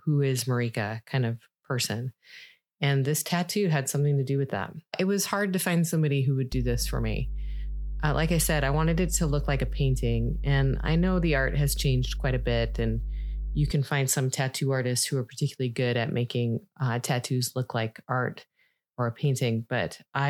who is Marika kind of person. And this tattoo had something to do with that. It was hard to find somebody who would do this for me uh, like I said, I wanted it to look like a painting. And I know the art has changed quite a bit. And you can find some tattoo artists who are particularly good at making uh, tattoos look like art or a painting. But I